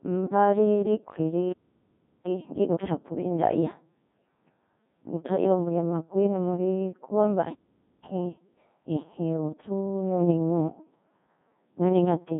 mbá rí ríꞌkhui̱ rí gíꞌdoo tsú xa̱bu̱ rí ndaꞌya. Khaꞌyoo mbu̱yamakuíí numuu rí khúwá mbaꞌjiin i̱ji̱n o̱ tsú nuni̱ŋuu̱ꞌ nuni̱ŋa̱ti̱gii̱n